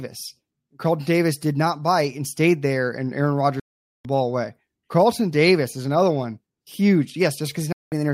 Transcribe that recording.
Davis. Carlton Davis did not bite and stayed there, and Aaron Rodgers ball away. Carlton Davis is another one. Huge. Yes, just because he's getting the